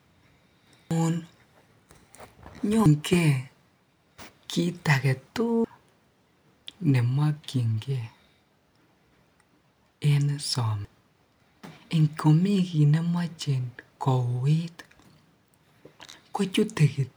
amun nyorchinge kiit aketukul nemokyinge en somanet, ingomii kiit nemoche kouit kochute kitio